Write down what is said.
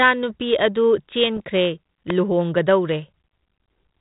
ꯏꯆꯥꯅꯨꯄꯤ ꯑꯗꯨ ꯆꯦꯟꯈ꯭ꯔꯦ, ꯂꯨꯍꯣꯡꯒꯗꯧꯔꯦ꯫